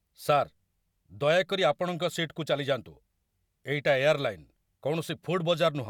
Sir, ଦୟାକରି ଆପଣଙ୍କ ସିଟ୍‌କୁ ଚାଲିଯାଆନ୍ତୁ । ଏଇଟା ଏୟାରଲାଇନ୍‌, କୌଣସି ଫୁଡ଼୍ ବଜାର ନୁହଁ